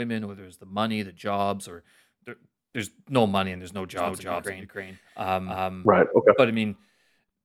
women, whether it was the money, the jobs, or there, there's no money and there's no jobs in Ukraine. Um, right. Okay. But I mean,